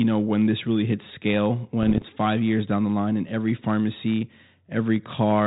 know, when this really hits scale, when it's 5 years down the line and every pharmacy every car,